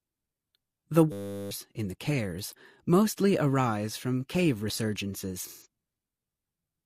The waters in the Cares mostly arise from cave resurgences.